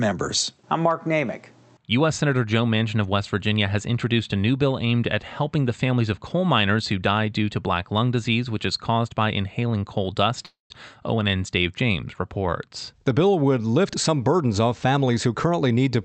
members. I'm Mark Naymik. U.S. Senator Joe Manchin of West Virginia has introduced a new bill aimed at helping the families of coal miners who die due to black lung disease, which is caused by inhaling coal dust, ONN's Dave James reports. The bill would lift some burdens off families who currently need to